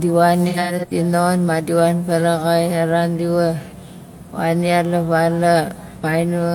di wan ya la ti non madi wan faraxai a ran di wa- wan ya la val a mainonang